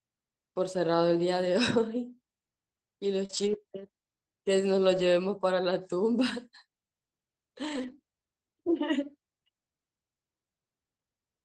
por cerrado el día de hoy y los chistes que nos los llevemos para la tumba.